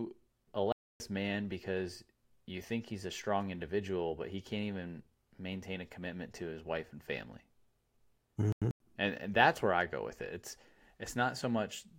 elect this man because you think he's a strong individual, but he can't even maintain a commitment to his wife and family. Mm-hmm. And, and that's where I go with it. It's it's not so much